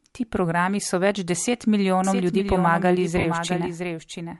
Ti programi so več deset milijonom ljudi pomagali iz revščine.